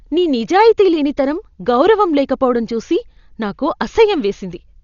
నీ నిజాయితీ లేనితనం, గౌరవం లేకపోవడం చూసి నాకు అసహ్యం వేసింది.